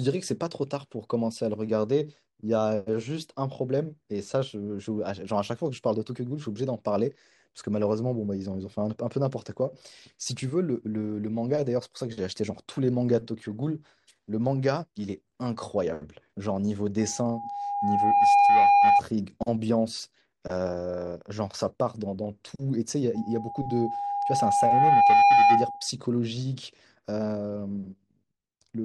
dirais que c'est pas trop tard pour commencer à le regarder. Il y a juste un problème, et ça, je, je- à, genre à chaque fois que je parle de Tokyo Ghoul, je suis obligé d'en parler, parce que malheureusement, bon, bah, ils ont, ils ont fait un, un peu n'importe quoi. Si tu veux, le, le- le manga, d'ailleurs, c'est pour ça que j'ai acheté genre tous les mangas de Tokyo Ghoul, le manga, il est incroyable. Genre niveau dessin, niveau histoire, intrigue, ambiance, euh, genre ça part dans, dans tout. Et tu sais, il y a, il y a beaucoup de... Tu vois, c'est un seinen, donc il y a beaucoup de délire psychologique euh,